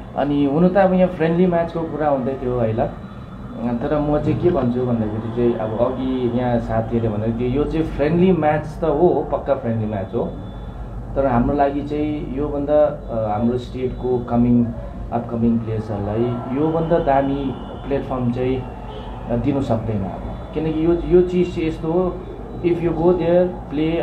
अनि हुनु त अब यहाँ फ्रेन्डली म्याचको कुरा हुँदै थियो होइन तर म चाहिँ के भन्छु भन्दाखेरि चाहिँ अब अघि यहाँ साथीहरूले भन्दै थियो यो चाहिँ फ्रेन्डली म्याच त हो पक्का फ्रेन्डली म्याच हो तर हाम्रो लागि चाहिँ योभन्दा हाम्रो स्टेटको कमिङ अपकमिङ प्लेयर्सहरूलाई योभन्दा दामी प्लेटफर्म चाहिँ दिनु सक्दैन अब किनकि यो यो चिज चाहिँ यस्तो हो if you go there play